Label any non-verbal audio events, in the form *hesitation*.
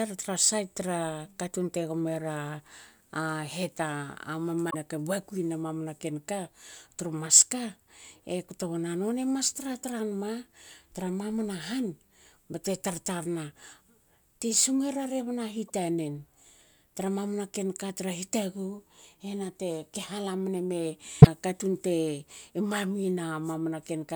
tar- tra sait tra katun te gomera *hesitation* het amam mamina bakuina mamna ken ka tru maska. ekto wna noni e mas tratra nama tra mamana han bte tarna te singo ra rebna hi tanen tra mamna ken ka tra hitaguhu hena ke hala mne me katun te mamina mamna ken ka